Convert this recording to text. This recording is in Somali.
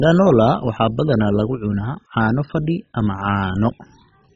Granola waxaa badanaa lagu cunaa caano fadhi ama caano.